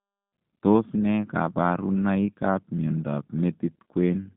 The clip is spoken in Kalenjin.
Tos nee kabarunaik ap miondoop metit kwen?